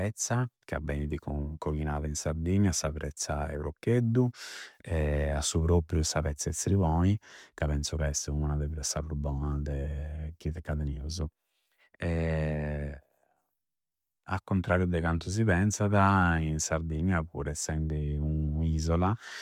pezza ca beidi coghinada in Sardigna, sa pezza e proccheddu a su propriu sa pezza e zriboi, ca penzu ca esti ua de sa pruboa ca tenesusu. A contrariu de cantu si penzada, in Sardegna pur essendi u Isola